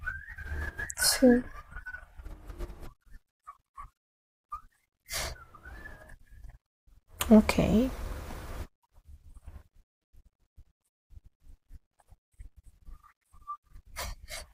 Sí. Ok.